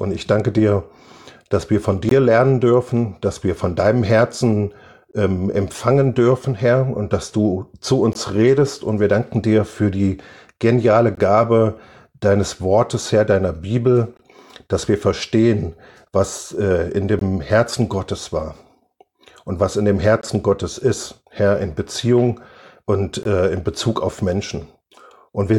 und ich danke dir, dass wir von dir lernen dürfen, dass wir von deinem Herzen ähm, empfangen dürfen, Herr, und dass du zu uns redest. Und wir danken dir für die geniale Gabe deines Wortes, Herr, deiner Bibel, dass wir verstehen, was äh, in dem Herzen Gottes war und was in dem Herzen Gottes ist, Herr, in Beziehung und äh, in Bezug auf Menschen. Und wir